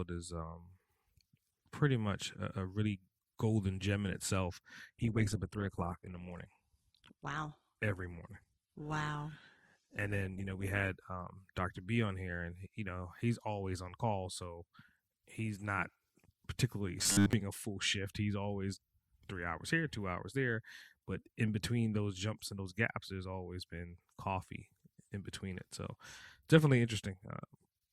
is um, pretty much a, a really golden gem in itself. He wakes up at three o'clock in the morning. Wow. Every morning. Wow and then you know we had um, Dr. B on here, and you know he's always on call, so he's not particularly sleeping a full shift. He's always three hours here, two hours there, but in between those jumps and those gaps, there's always been coffee in between it. So definitely interesting.